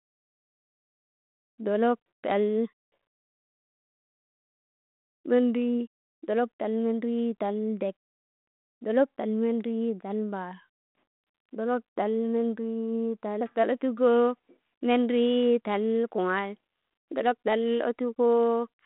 mendrii, dolok tal mendrii, dolok tal mendrii tal tek, dolok tal mendrii tal mbaar, dolok tal«hesitation» tal ottukoo mendrii tal kuŋaal, dolok tal